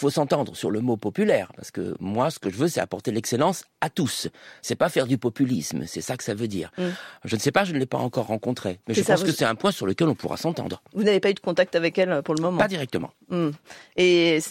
faut s'entendre sur le mot populaire, parce que moi, ce que je veux, c'est apporter l'excellence à tous. C'est pas faire du populisme, c'est ça que ça veut dire. Mm. Je ne sais pas, je ne l'ai pas encore rencontré. mais je pense que c'est un point sur lequel on pourra s'entendre. Vous n'avez pas eu de contact avec elle euh, pour le moment Pas directement. Mm. Et